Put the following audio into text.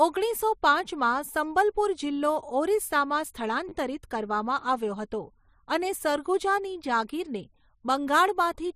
ઓગણીસો પાંચમાં, સંબલપુર જિલ્લો ઓરિસ્સામાં સ્થળાંતરિત કરવામાં આવ્યો હતો અને સરગુજાની જાગીરને બંગાળમાંથી